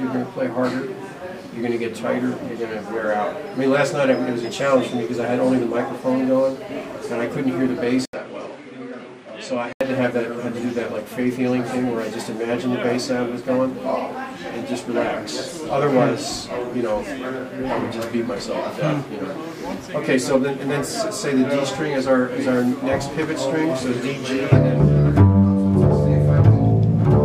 you're going to play harder you're going to get tighter, you're going to wear out. I mean, last night it was a challenge for me because I had only the microphone going, and I couldn't hear the bass that well. So I had to have that, I had to do that like faith healing thing where I just imagined the bass sound was going and just relax. Otherwise, you know, I would just beat myself to death, you know. Okay, so then, and then say the D string is our, is our next pivot string, so D, G, and then